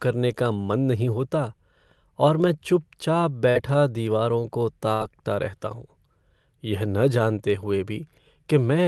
करने का मन नहीं होता और मैं चुपचाप बैठा दीवारों को ताकता रहता हूँ, यह न जानते हुए भी कि मैं